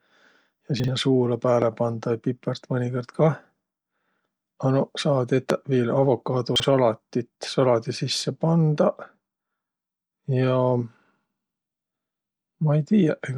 ja sinnäq suula pääle pandaq ja pipõrd mõnikõrd kah. A noq saa tetäq viil avokaadosalatit, saladi sisse pandaq. Ja ma ei tiiäq,